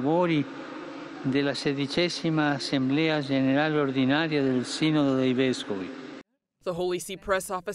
lavori sedicesima Assemblea Ordinaria del Sinodo Vescovi. The Holy See Press Office